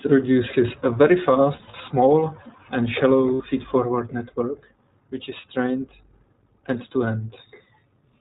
introduces a very fast, small, and shallow feed-forward network which is trained end-to-end.